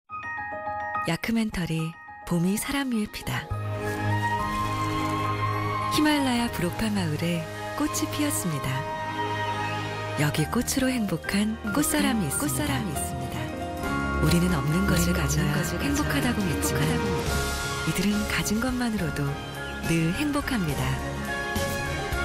야크멘터리 봄이 사람 위에 피다. 히말라야 브로파 마을에 꽃이 피었습니다. 여기 꽃으로 행복한 꽃사람이 있습니다. 우리는 없는 것을 가져야 행복하다고 믿지만 이들은 가진 것만으로도 늘 행복합니다.